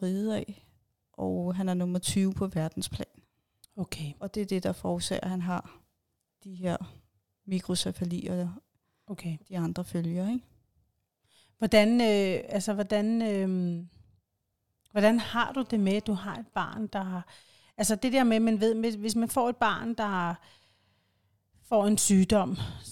riget af. Og han er nummer 20 på verdensplan. Okay. Og det er det, der forårsager, at han har de her mikrocefalier Okay. De andre følger, ikke? Hvordan, øh, altså, hvordan, øh, hvordan har du det med, at du har et barn, der har... Altså det der med, man ved, hvis man får et barn, der får en sygdom,